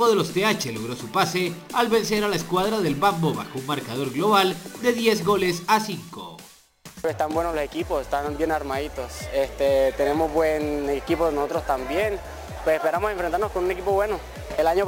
de los TH logró su pase al vencer a la escuadra del Bambo bajo un marcador global de 10 goles a 5. Están buenos los equipos, están bien armaditos. Este, tenemos buen equipo nosotros también. Pues esperamos enfrentarnos con un equipo bueno. El año